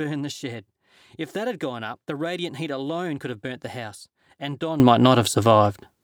burn the shed. If that had gone up, the radiant heat alone could have burnt the house, and Don might not have survived.